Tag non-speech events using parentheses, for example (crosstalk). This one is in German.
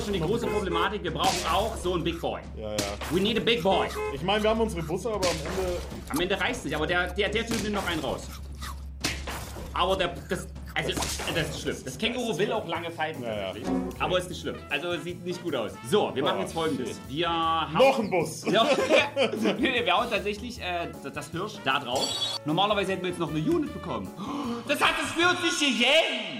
schon die große Problematik. Wir brauchen auch so einen Big Boy. Ja, ja. We need a Big Boy. Ich meine, wir haben unsere Busse, aber am Ende... Am Ende reicht es nicht, aber der, der, der Typ nimmt noch einen raus. Aber der, das, also, äh, das ist schlimm. Das Känguru will auch lange falten. Ja, okay. Aber ist nicht schlimm. Also, es sieht nicht gut aus. So, wir machen oh, jetzt folgendes. Wir haben. Noch ein Bus! Ja, (laughs) wir hauen tatsächlich äh, das Hirsch da drauf. Normalerweise hätten wir jetzt noch eine Unit bekommen. (gasps) Das hat das für uns nicht gegeben!